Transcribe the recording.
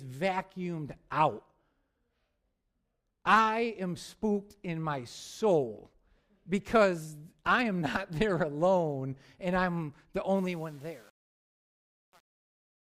vacuumed out. I am spooked in my soul because I am not there alone and I'm the only one there. All right, lights back up,